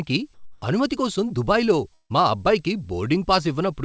అనుమతి కోసం దుబాయ్లో మా అబ్బాయికి బోర్డింగ్ పాస్ ఇవ్వనప్పుడు